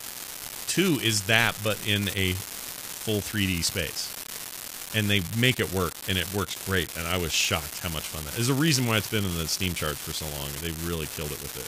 two is that, but in a full 3D space, and they make it work, and it works great. And I was shocked how much fun that is. A reason why it's been in the Steam charts for so long. They really killed it with it.